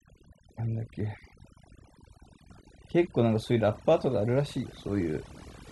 う。なんだっけ。結構なんかそういうラッパーとかあるらしいよ。そういう